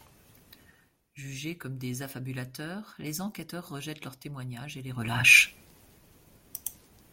Jugés comme des affabulateurs, les enquêteurs rejettent leurs témoignages et les relâchent.